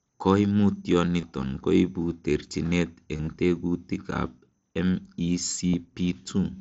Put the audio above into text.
Koimutioniton koibu terchinet en tekutikab MECP2.